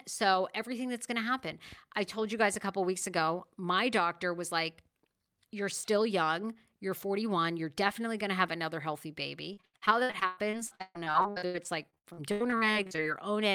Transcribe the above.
So, everything that's going to happen. I told you guys a couple weeks ago, my doctor was like, You're still young. You're 41. You're definitely going to have another healthy baby. How that happens, I don't know, whether it's like from donor eggs or your own